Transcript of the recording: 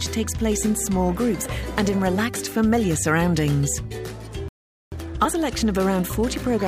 takes place in small groups and in relaxed, familiar surroundings. Our selection of around 40 programmes